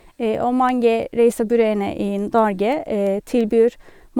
Og mange reisebyråene i Norge tilbyr